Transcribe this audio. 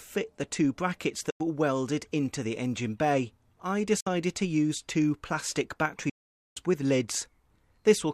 fit the two brackets that were welded into the engine bay. I decided to use two plastic battery with lids. This will